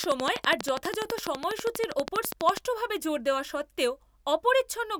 সময় আর যথাযথ সময়সূচীর উপর স্পষ্টভাবে জোর দেওয়া সত্ত্বেও অপরিচ্ছন্ন